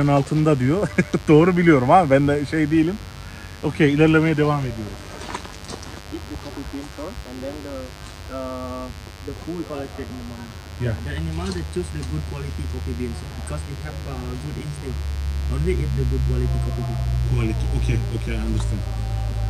altında diyor. Doğru biliyorum ha ben de şey değilim. Okey ilerlemeye devam ediyoruz. Eat the coffee bean first and then the uh, the food collected in the morning. Yeah. The animal that choose the good quality coffee beans yeah, because they have a good instinct. Only eat the good quality coffee bean. Quality. Okay, okay, I understand.